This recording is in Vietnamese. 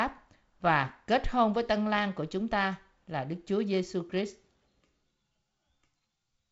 pháp và kết hôn với tân lang của chúng ta là Đức Chúa Giêsu Christ.